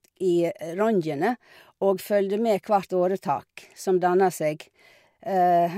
i rongen og fulgte med hvert åretak som danna seg eller